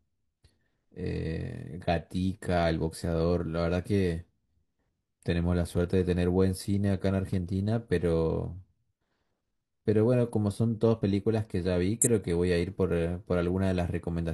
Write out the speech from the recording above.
eh, Gatica, El Boxeador. La verdad que tenemos la suerte de tener buen cine acá en Argentina, pero, pero bueno, como son todas películas que ya vi, creo que voy a ir por, eh, por alguna de las recomendaciones